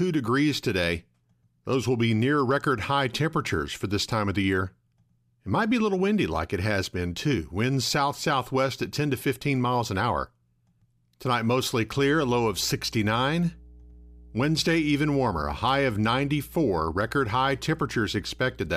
degrees today. Those will be near record high temperatures for this time of the year. It might be a little windy like it has been too. Winds south southwest at 10 to 15 miles an hour. Tonight mostly clear, a low of 69. Wednesday even warmer, a high of 94, record high temperatures expected